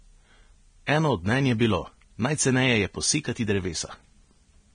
Eno od mnenj je bilo: "Najceneje je posekati drevesa.